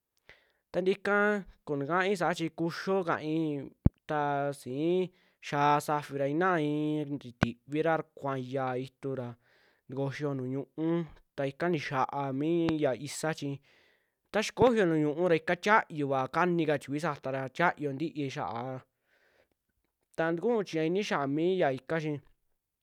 Taa ntii ika kooni kaai saa chi kuxio ka'ai, ta sii xiaa safira iinaa ii ntivira ra kuaa yaa ituura nikoyoa nuju ñuú, ta ika tixiaa mi ya isa chi taxa koyoa nuju ñuú raika tiayuva kanika tikui sataara tiaayua ntii xia, ta tukuu chiña ini xiaa mi ya ika chi